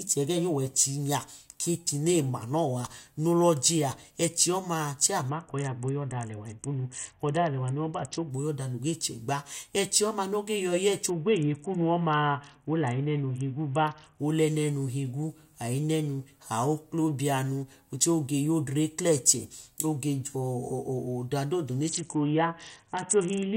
ichẹ ẹgẹ nya owẹchi nya, nmifi nemanọ a nolọje a, echi ọma ce ama kọyi ya gbo yọda alewa ipunu, ọda alewa ce ogbo ya ọda noge chẹgba, ẹchi ọma noge yo̱yi yẹchi ogweye kunu, ọma, olayi nẹnu, hignu ba, olẹnẹnu higma, ajinẹnu, aoklobia mu, cẹ oge yodre klẹchẹ, ogeọ-ọda dodu nochika oya, acholi